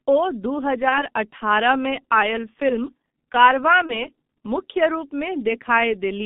ओ दू हजार अठारह मे आयल फिल्म 'कारवाँ' मुख्य रूपमे देखाय देलीह।